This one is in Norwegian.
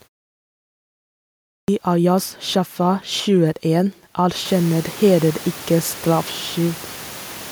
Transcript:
Ayaz Shafa (21) erkjenner heller ikke straffskyld.